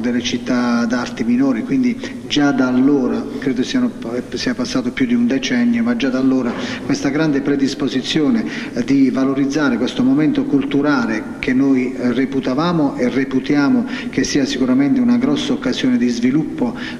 delle città d'arte minori, quindi già da allora, credo siano, eh, sia passato più di un decennio, ma già da allora questa grande predisposizione eh, di di valorizzare questo momento culturale che noi reputavamo e reputiamo che sia sicuramente una grossa occasione di sviluppo